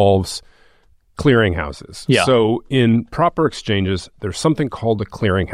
involves clearinghouses. Yeah. So in proper exchanges, there's something called a clearinghouse,